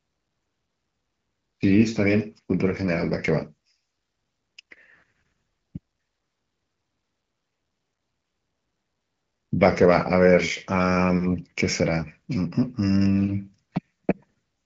Sí, está bien. Cultura general, va que va. Va que va. A ver, am, ¿qué será? Mm, mm, mm.